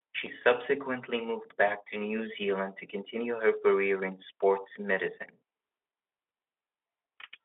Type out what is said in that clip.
She subsequently moved back to New Zealand to continue her career in sports medicine.